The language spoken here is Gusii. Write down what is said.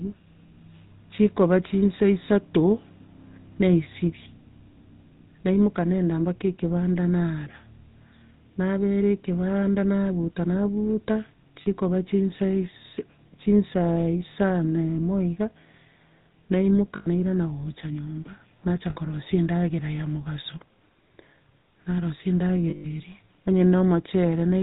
abwo, chikoba nchinsa isato, naesibia. Naimoka nagenda mpaka ekebanda, naara, nabera ekebanda, nabuta nabuuuta, chikoba chinsa isa chinsaa isa nemo iga, naimoka nairana gocha nyomba, nacha korosia endagera ya mogaso. Narosia endagera eria, onye na omochere,